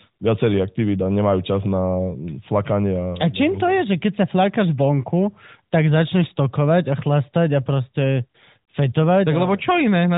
viacerých aktivít a nemajú čas na flakanie. A, a čím to je, že keď sa flakáš vonku, tak začneš stokovať a chlastať a proste fetovať? Tak a... lebo čo iné na